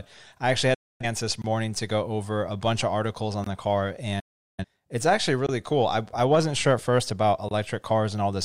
I actually had chance this morning to go over a bunch of articles on the car, and it's actually really cool. I, I wasn't sure at first about electric cars and all this